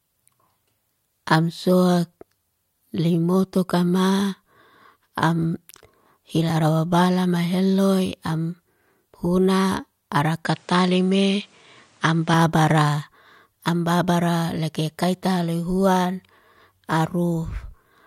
Am sowak limoto kama, am hilaro wabalama heloy. Am huna araka taleme ambabara. Ambabara leke keita lehuan aruf.